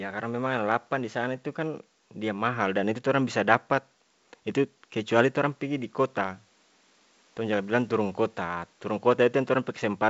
yah karena memang lalapan di sana itu kan dia mahal dan itu torang bisa dapat itu kecuali torang pigi di kota tong jaga bilang turung kota turung kota itu yang torang pe kesempatan